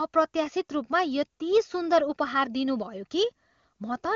अप्रत्याशित रूपमा यति सुन्दर उपहार दिनुभयो कि म त